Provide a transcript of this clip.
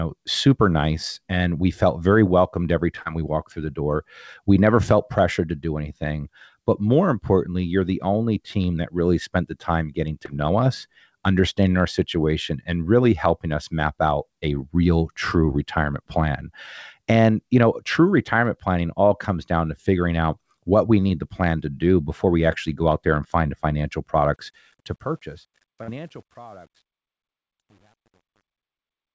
know, super nice. And we felt very welcomed every time we walked through the door. We never felt pressured to do anything. But more importantly, you're the only team that really spent the time getting to know us, understanding our situation, and really helping us map out a real, true retirement plan. And, you know, true retirement planning all comes down to figuring out what we need the plan to do before we actually go out there and find the financial products to purchase. Financial products we have to go purchase eventually because